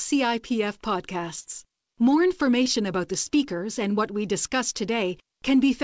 CIPF podcasts. More information about the speakers and what we discussed today can be